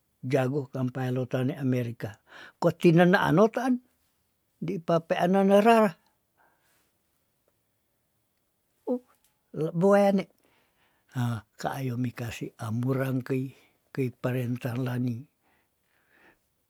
jago tampaelot tane amerika koti nena ano taan di pape anen nerara, oh le boane hah ka ayo mikasi amurang kei- kei parentalangi